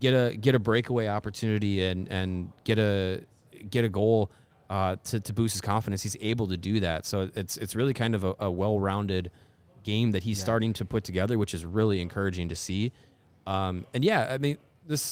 get a get a breakaway opportunity and and get a get a goal uh, to to boost his confidence. He's able to do that. So it's it's really kind of a, a well rounded game that he's yeah. starting to put together, which is really encouraging to see. Um, and yeah, I mean this